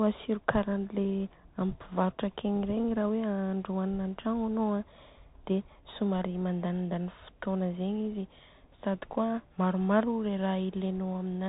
atsiro kara le amin'ny mivarotra akegny regny raha hoe ahandro hanina an-tragno anô a, dia somary mandanindany fotôna zegny izy sady kôa maromaro o le raha ilenô aminanjy